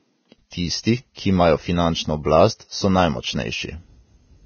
Tisti, ki imajo finančno oblast, so najmočnejši.